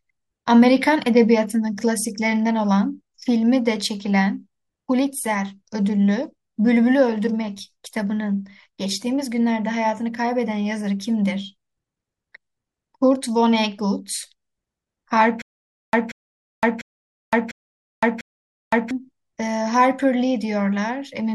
Amerikan edebiyatının klasiklerinden olan, filmi de çekilen Pulitzer ödüllü Bülbül'ü Öldürmek kitabının geçtiğimiz günlerde hayatını kaybeden yazarı kimdir? Kurt Vonnegut, Harper Ee, Harper Lee diyorlar, emin